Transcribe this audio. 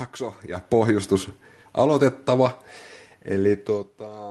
jakso ja pohjustus aloitettava. Eli tota,